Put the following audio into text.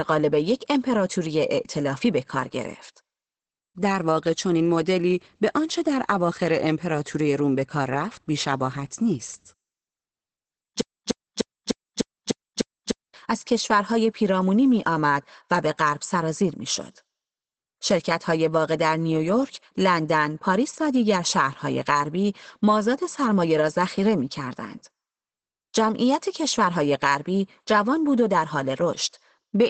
قالب یک امپراتوری ائتلافی به کار گرفت. در واقع چنین مدلی به آنچه در اواخر امپراتوری روم به کار رفت بیشباهت نیست. از کشورهای پیرامونی می آمد و به غرب سرازیر می شد. شرکت های واقع در نیویورک، لندن، پاریس و دیگر شهرهای غربی مازاد سرمایه را ذخیره می کردند. جمعیت کشورهای غربی جوان بود و در حال رشد، به